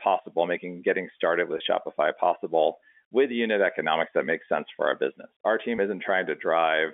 possible, making getting started with Shopify possible with unit economics that makes sense for our business. Our team isn't trying to drive